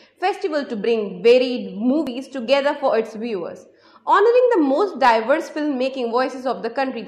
festival to bring varied movies together for its viewers. Honoring the most diverse filmmaking voices of the country,